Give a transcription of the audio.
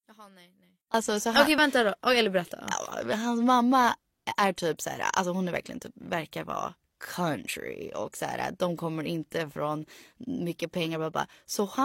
Jaha, nej, nej. Alltså, han, Okej, vänta då. Oh, eller berätta. hans mamma är typ så här, alltså hon är verkligen typ, verkar vara country och så här, de kommer inte från mycket pengar. Bla bla. Så han